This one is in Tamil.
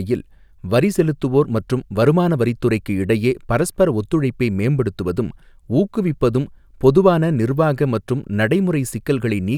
வரி செலுத்துவோர் மற்றும் வருமான வரித் துறைக்கு இடையே பரஸ்பர ஒத்துழைப்பை மேம்படுத்துவதும், ஊக்குவிப்பதும், பொதுவான நிர்வாக மற்றும் நடைமுறை சிக்கல்களை